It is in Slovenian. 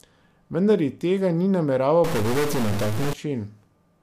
Vendar ji tega ni nameraval povedati na tak način.